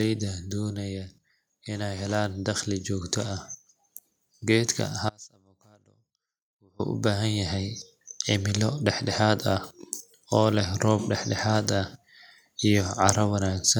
doonaya inay helaan dakhli joogto ah. Geedka Hass u baahan yahay cimilo dhexdhexaad ah oo leh roob dhexdhexaad ah iyo carro wanaagsan